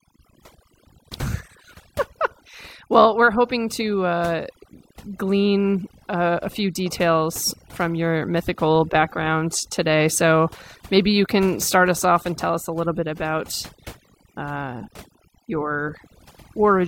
well, we're hoping to uh, glean uh, a few details from your mythical background today. So maybe you can start us off and tell us a little bit about uh, your origin.